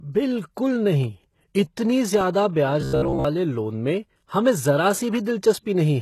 बिल्कुल नहीं! इतनी ज़्यादा ब्याज दरों वाले लोन में हमें ज़रा सी भी दिलचस्पी नहीं